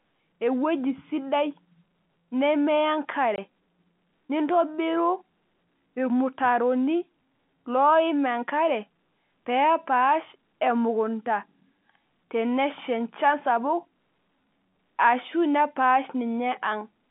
ewueji sidai, nemeya enkare. nintobiru ilmutaroni, looim enkare, pee epaasha emukunta. tenesha enchan sapuk. ashu nepaash ninye ang'.